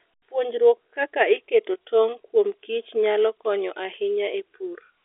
Puonjruok kaka iketo tong' kuom kich nyalo konyo ahinya e pur.